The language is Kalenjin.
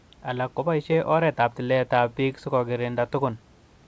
Alak koboishe oret ab tilet ab bik sikokirinda tukun.